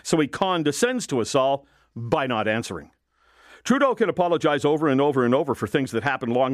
so he condescends to us all by not answering. Trudeau can apologize over and over and over for things that happened long